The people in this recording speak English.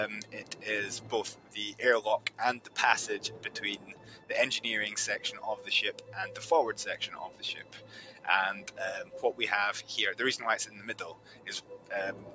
it is both the airlock and the passage between the engineering section of the ship and the forward section of the ship and um, what we have here, the reason why it's in the middle is um,